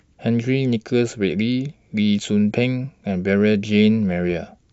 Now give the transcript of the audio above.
Henry Nicholas Ridley Lee Tzu Pheng and Beurel Jean Marie